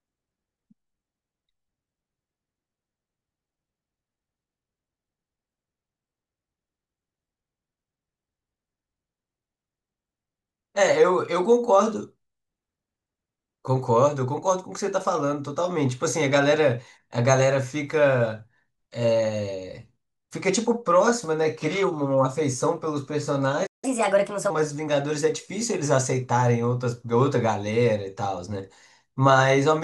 É, eu, eu concordo. Concordo, concordo com o que você tá falando totalmente. Tipo assim, a galera, a galera fica, é, fica tipo próxima, né? Cria uma, uma afeição pelos personagens e agora que não são mais os Vingadores é difícil eles aceitarem outras, outra galera e tal, né? Mas ao